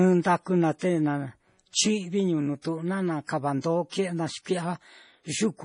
ndaku naá te nachi'viñu nutu'u naá, na kava ndo ke'e naá xi kui'ya yuku